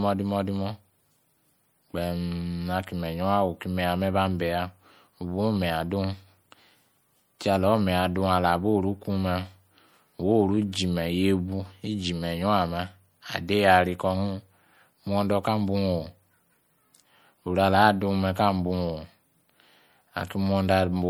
demordimor, kpee'm aki'menyiong awu Aki imenyi ame ba ang be' ya' wu buiwu imenji adung. Kiye ala aba wi'meyi adung alaba woru kung me, wuji' mengi yeibu, wu ji'menyi ong ame ade yari Kor gung ni imondor Kaa ambung o! oru ala dung me; kaa ambung o! aki'modor abung